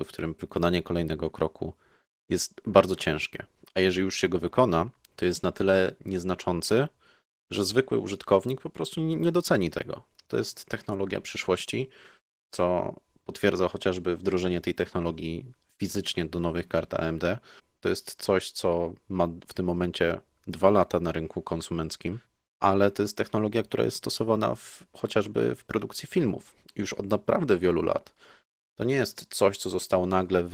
w którym wykonanie kolejnego kroku jest bardzo ciężkie. A jeżeli już się go wykona, to jest na tyle nieznaczący, że zwykły użytkownik po prostu nie doceni tego. To jest technologia przyszłości, co potwierdza chociażby wdrożenie tej technologii fizycznie do nowych kart AMD. To jest coś, co ma w tym momencie dwa lata na rynku konsumenckim ale to jest technologia, która jest stosowana w, chociażby w produkcji filmów już od naprawdę wielu lat. To nie jest coś, co zostało nagle